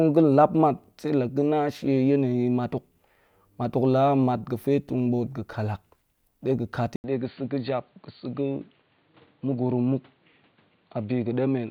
tong ga̱n lap mat, sai la̱ ga̱ na shie yanayi mat hok mat hok, la a mat ga̱te tong bo'ot ga̱ kalak de ga̱ kati ɗe ga̱ kat bi ga̱ tong sa̱ muep i nda̱ yap, a bi ga̱ demen